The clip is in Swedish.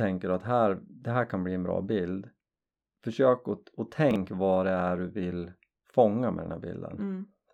tänker du att här, det här kan bli en bra bild försök att, och tänk vad det är du vill fånga med den här bilden mm.